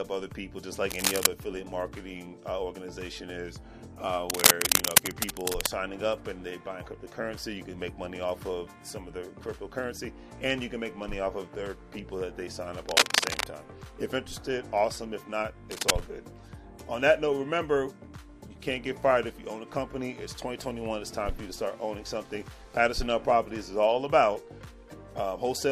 up other people just like any other affiliate marketing uh, organization is uh, where you know if your people are signing up and they're buying cryptocurrency you can make money off of some of the cryptocurrency and you can make money off of their people that they sign up all at the same time if interested awesome if not it's all good on that note, remember, you can't get fired if you own a company. It's 2021. It's time for you to start owning something. Patterson L Properties is all about uh, wholesaling